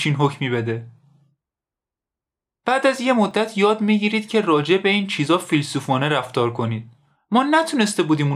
حکمی بده بعد از یه مدت یاد میگیرید که راجع به این چیزا فیلسوفانه رفتار کنید ما نتونسته بودیم